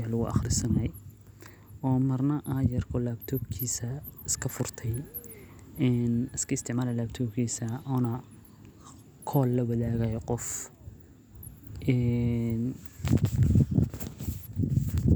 lagu aqristo, oo labtobkiisa iska furtay oo qof kahadlaayo,